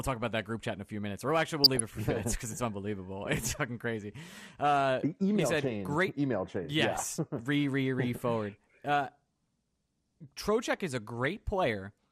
talk about that group chat in a few minutes. Or actually, we'll leave it for minutes because it's unbelievable. It's fucking crazy. Uh, email said, chain. Great email chain. Yes. re re re forward. Uh, Trocheck is a great player,